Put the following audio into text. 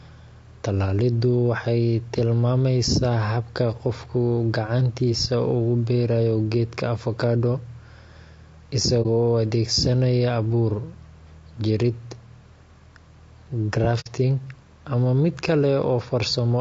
tallaaliddu waxay tilmaamaysaa habka qofku gacantiisa ugu beerayo geedka avokado, isaga oo adeegsanaya abuur, jirid grafting, ama mid kale oo farsamo